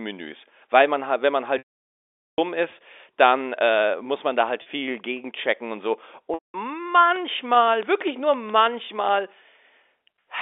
Menüs. Weil man wenn man halt dumm ist, dann äh, muss man da halt viel gegenchecken und so. Und manchmal, wirklich nur manchmal,